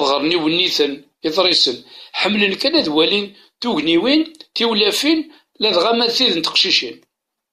ɣren iwenniten, iḍrisen; ḥemmlen kan ad walin tugniwin, tiwlafin, ladɣa ma d tid n teqcicin.